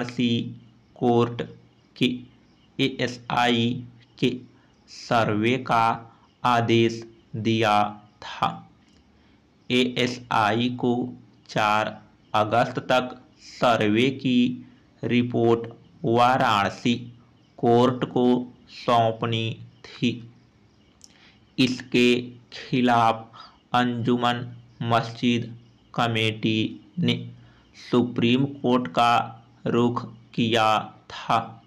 court के ASI के सर्वे का आदेश दिया था एएसआई को 4 अगस्त तक सर्वे की रिपोर्ट वाराणसी कोर्ट को सौंपनी थी इसके खिलाफ अंजुमन मस्जिद कमेटी ने सुप्रीम कोर्ट का रुख किया था